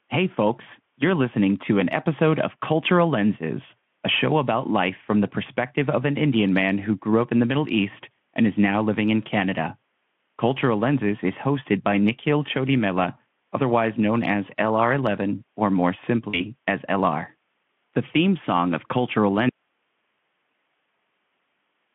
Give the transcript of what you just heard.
Hey, folks, you're listening to an episode of Cultural Lenses, a show about life from the perspective of an Indian man who grew up in the Middle East and is now living in Canada. Cultural Lenses is hosted by Nikhil Chodimela, otherwise known as LR11, or more simply as LR. The theme song of Cultural Lenses